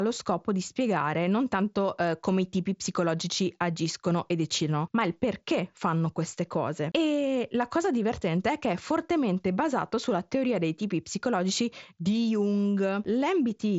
lo scopo di spiegare non tanto eh, come i tipi psicologici agiscono e decidono, ma il perché fanno queste cose. E la cosa divertente è che è fortemente basato sulla teoria dei tipi psicologici di Jung. L'MBTI